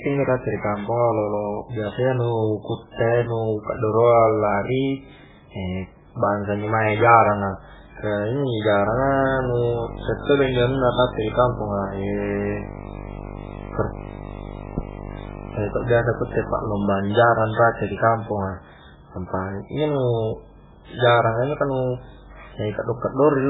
injo rate ri kamponga olo'-olo' nu biasa iya nu ku utte nu kaddoroa lari bangsa injo mae jaranga ka injo-injo jaranga nu riek todo injo anunna rate ri kamponga lohe to' biasa ku utte pa'lombang jarang rate ri kamponga nampa injo nu jaranga injo ka nu sangi kaddo-kaddori